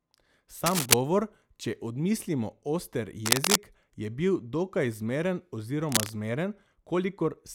Sam govor, če odmislimo oster jezik, je bil dokaj zmeren oziroma zmeren, kolikor